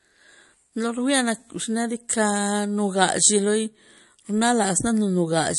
Lor wia xnaꞌ diikaꞌ nugall naꞌ las nunugall